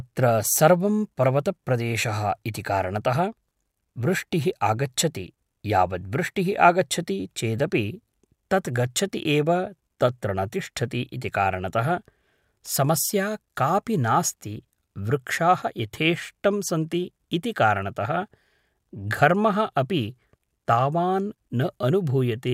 तत्र सर्वं पर्वतप्रदेशः इति कारणतः वृष्टिः आगच्छति यावद्वृष्टिः आगच्छति चेदपि तत् गच्छति एव तत्र न तिष्ठति इति कारणतः समस्या कापि नास्ति वृक्षाः यथेष्टं सन्ति इति कारणतः घर्मः अपि तावान् न अनुभूयते